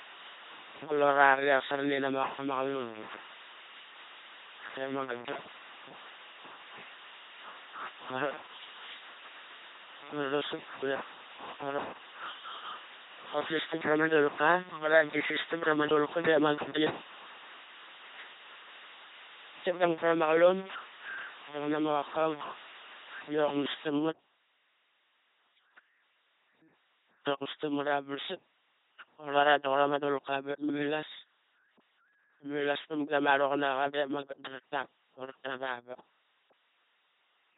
gal urari qoson ranin ama qalun. Dep mangat da or- ora urursap, ura sistam prama dulka ama ngarnangi tisistam prama dulka titdang brama qalun dangon ama qokau tiokmas tam ngata bavasat duqurara qurama dulka bep vilas vilas pamangat ama ruqanaqa dep mangat doratap uratava